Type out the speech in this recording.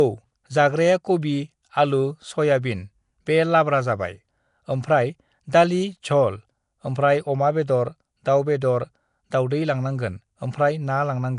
"औ जाग्राया कबि, आलु, सयाबिन (Soybean) बे लाब्रा जाबाय, ओमफ्राय दालि झल, ओमफ्राय अमा बेदर, दाउ बेदर, दावदै लानांगोन ओमफ्राय ना लानांगोन।"